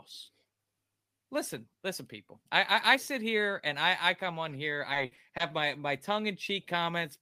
Listen, listen, people. I, I, I sit here and I, I come on here. I have my my tongue in cheek comments.